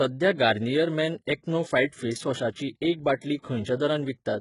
सध्या Garnier Men AcnoFight फेसवॉशाची एक बाटली खंयच्या दरान विकतात?